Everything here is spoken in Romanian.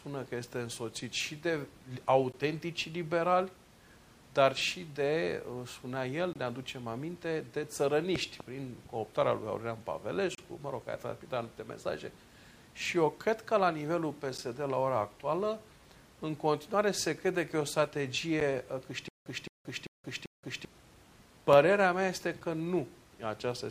spună că este însoțit și de autentici liberali, dar și de, uh, spunea el, ne aducem aminte, de țărăniști, prin cooptarea lui Aurelian Pavelescu, mă rog, care a transmis anumite mesaje. Și eu cred că la nivelul PSD, la ora actuală, în continuare se crede că e o strategie uh, câștigătoare. Părerea mea este că nu aceasta